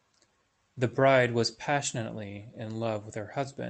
The bride was passionately in love with her husband,